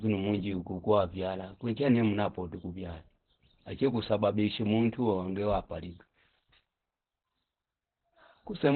mungi kukua vyala. Kwenye nye mna podu kubyala. Achiku sababishu mungu wangu wapaliku. Kusemu